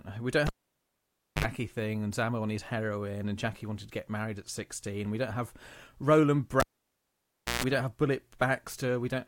don't we don't Jackie thing, and Zamo on his heroin, and Jackie wanted to get married at sixteen. We don't have Roland We don't have Bullet Baxter. We don't